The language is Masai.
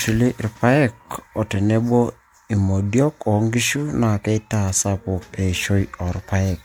eitushuli irpaek oo tenebo imodiok oo nkishu naa keitaa sapuk eishoi oorpaek